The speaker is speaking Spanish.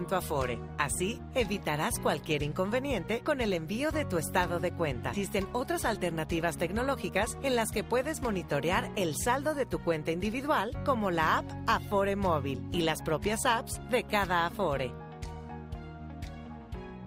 tu Afore. Así evitarás cualquier inconveniente con el envío de tu estado de cuenta. existen otras alternativas tecnológicas en las que puedes monitorear el saldo de tu cuenta individual, como la app Afore Móvil y las propias apps de cada Afore.